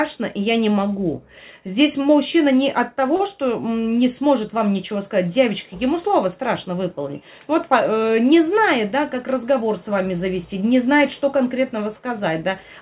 и я не могу. Здесь мужчина не от того, что не сможет вам ничего сказать, девочка, ему слово страшно выполнить. Вот э, не знает, да, как разговор с вами завести, не знает, что конкретного сказать, да,